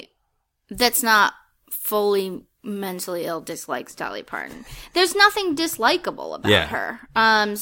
that's not fully mentally ill dislikes Dolly Parton. There's nothing dislikable about yeah. her. Um